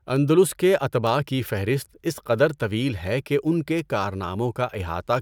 اندلس کے اَطباء کی فہرست اِس قدر طویل ہے کہ اُن کے کارناموں کا اِحاطہ